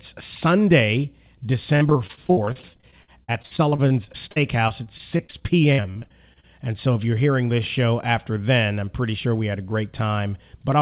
it's Sunday, December 4th at Sullivan's Steakhouse at 6 p.m. And so if you're hearing this show after then, I'm pretty sure we had a great time but I'll